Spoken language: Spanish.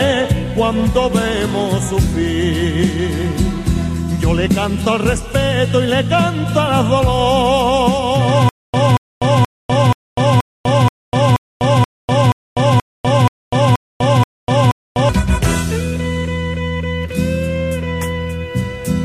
cuando vemos su fin. Yo le canto al respeto y le canto al dolor